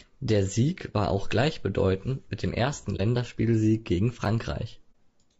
Der Sieg war auch gleichbedeutend mit dem ersten Länderspielsieg gegen Frankreich.